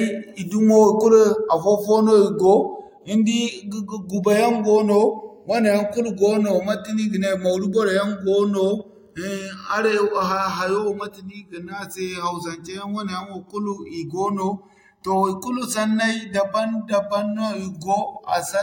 i dumo kulu afo-fo no i go. Ni di Guba yaŋ goono, waneyaŋ kulu goono mate no i ga ne Mauri boroyaŋ goono, Arewa hayo mate no i ga ney a se, Hausance yaŋ wane yaŋ wo kulu i goono. Toh i kulu sanney dabam-dabam no i go, i